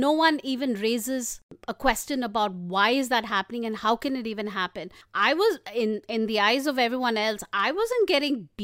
one even raises a question about why is that happening and how can it even happen i was in in the eyes of everyone else i wasn't getting